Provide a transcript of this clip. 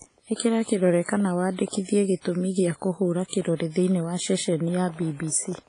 Īkĩra kĩrore kana wandĩkithie gĩtũmi gĩa kũhũra kĩrore thĩinĩ wa ceceni ya BBC